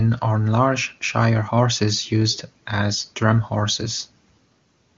on large Shire horses used as drum horses.